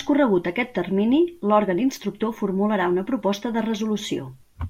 Transcorregut aquest termini, l'òrgan instructor formularà una proposta de resolució.